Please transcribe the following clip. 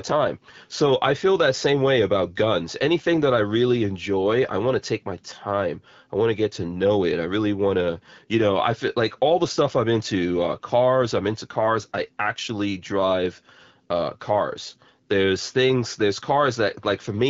time. So I feel that same way about guns. Anything that I really enjoy, I want to take my time. I want to get to know it. I really want to, you know, I feel like all the stuff I'm into, uh, cars, I'm into cars. I actually drive uh, cars. There's things, there's cars that, like for me,